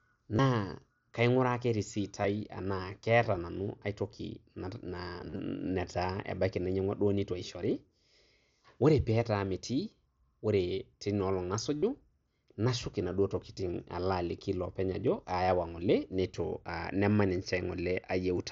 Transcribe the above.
naa kaing'uraa ake risiit ai enaa keeta nanu aitoki netaa ebaiki nainyang'ua duo neitu aishori. Ore petaa metii, ore teina olong' nasuju, nashuk inaduo tokiting'. Nala aliki ilopeny ajo ayawa ng'ole neitu ah nemaninche ng'ole ayieuta.